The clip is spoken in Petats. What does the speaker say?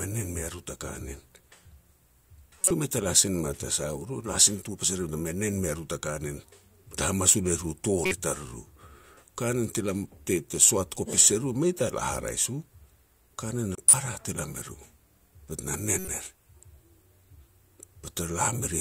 me nen mea ru ta kanen. Ru mei ta la sin me ma ta sa uru, la sin tun pas e rim ta me nen mea ru ta kanen, bete hamasol er u tor i tariru. Kanen ti lam te-te soat kopis e ruru mei ta la haraeh si u, kanen a para te la me riru, bet na nen er, bete la me rea